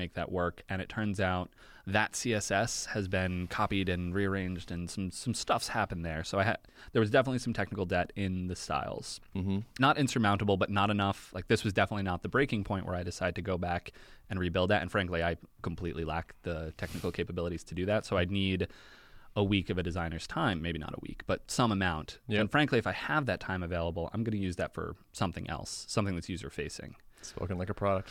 make that work, and it turns out that CSS has been copied and rearranged, and some some stuff's happened there. So I had there was definitely some technical debt in the styles, mm-hmm. not insurmountable, but not enough. Like this was definitely not the breaking point where I decided to go back and rebuild that. And frankly, I completely lack the technical capabilities to do that. So I'd need a week of a designer's time, maybe not a week, but some amount. Yep. And frankly, if I have that time available, I'm going to use that for something else, something that's user facing. Spoken like a product